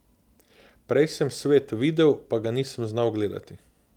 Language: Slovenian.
Prej sem svet videl, pa ga nisem znal gledati.